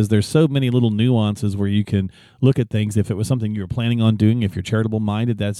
there's so many little nuances where you can look at things. If it was something you were planning on doing, if you're charitable minded, that's